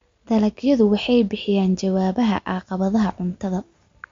Dalagyadu waxay bixiyaan jawaabaha caqabadaha cuntada.